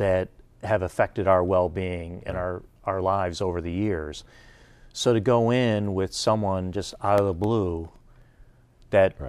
that have affected our well being and our, our lives over the years. So to go in with someone just out of the blue that right.